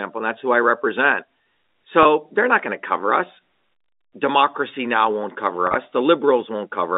and that's who I represent. So they're not going to cover us. Democracy Now! won't cover us. The liberals won't cover